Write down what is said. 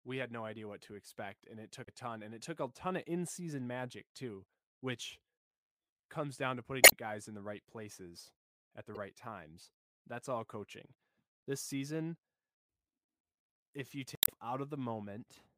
we had no idea what to expect. And it took ton. And it took a ton of in season magic, too, which comes down to putting guys in the right places at the right times. That's all coaching. This season, if you take out of the moment